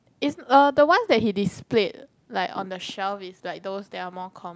is a the one that he displayed like on the shelf is like those they are more